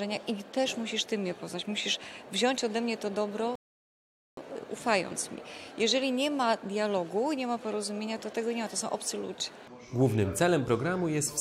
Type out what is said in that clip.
i też musisz Ty mnie poznać. Musisz wziąć ode mnie to dobro, ufając mi. Jeżeli nie ma dialogu, nie ma porozumienia, to tego nie ma. To są obcy ludzie. Głównym celem programu jest